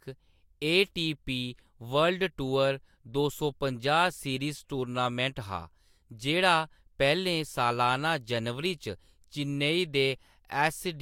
ATP. World tour दो सौ पंजाह् सीरीज टूर्नामेंट हा जेह्‌‌ड़ा पैह्‌‌‌लें सालाना जनवरी च चेन्नई दे